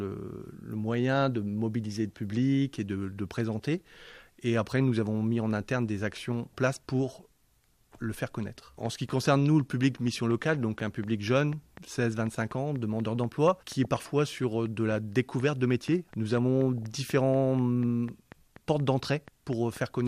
le, moyen de mobiliser le public et de, présenter. Et après, nous avons mis en interne des actions place pour le faire connaître. En ce qui concerne nous, le public mission locale, donc un public jeune, 16-25 ans, demandeur d'emploi, qui est parfois sur euh, de la découverte de métiers, nous avons différentes mm, portes d'entrée pour euh, faire connaître